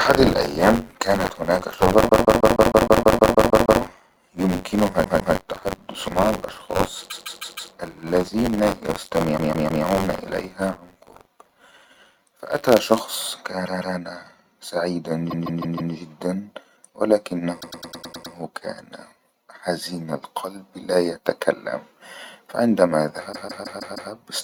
أحد الأيام كانت هناك شجره يمكنها التحدس مع الأشخاص الذين يستمعون إليها عن قرب فأتى شخص كان سعيدان جدن ولكنه كان حزين القلب لا يتكلم فعندما ذهب